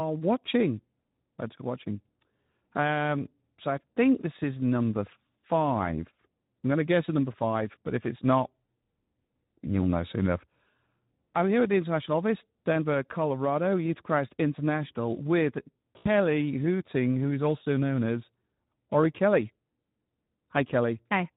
watching. Thanks for watching. Um, so I think this is number five. I'm going to guess at number five, but if it's not, you'll know soon enough. I'm here at the international office, Denver, Colorado, Youth Christ International, with Kelly Hooting, who is also known as Ori Kelly. Hi, Kelly. Hi.